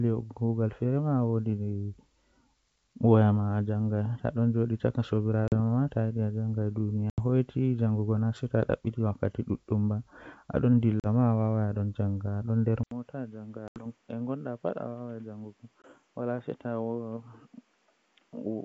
diwa